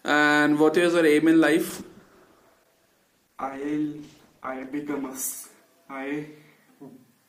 and what is your aim in life i'll i become a i